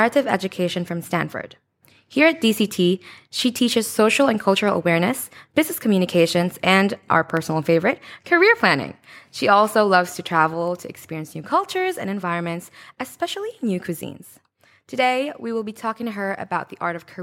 education from Stanford. Here at DCT, she teaches social and cultural awareness, business communications, and our personal favorite, career planning. She also loves to travel to experience new cultures and environments, especially new cuisines. Today, we will be talking to her about the art of career